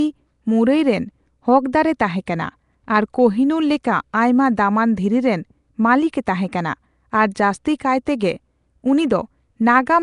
ᱢᱩᱨᱟᱹᱭ ᱨᱮᱱ ᱦᱚᱠᱫᱟᱹᱨᱮ ᱛᱟᱦᱮᱠᱟᱱᱟ ᱟᱨ ᱠᱳᱦᱤᱱᱩᱨ ᱞᱮᱠᱟ ᱟᱭᱢᱟ ᱫᱟᱢᱟᱱ ᱫᱷᱤᱨᱤ ᱨᱮᱱ ᱢᱟᱹᱞᱤᱠᱮ ᱛᱟᱦᱮᱠᱟᱱᱟ ᱟᱨ ᱡᱟᱹᱥᱛᱤ ᱠᱟᱭᱛᱮᱜᱮ ᱩᱱᱤ ᱫᱚ ᱱᱟᱜᱟᱢ